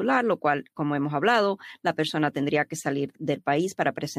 lo cual, como hemos hablado, la persona tendría que salir del país para